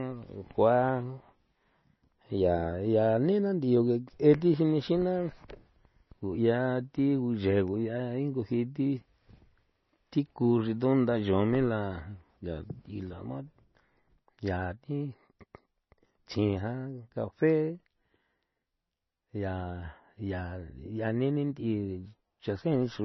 jan gujua ya ya nena nth'iu thi jinexin na ngu yaa thi gunche nguya ingu jii thi thi ku ridunda ncho'o ne la yaa nth'i la chjin jan café ya ya ne'e ni nthi'i chjan seen ni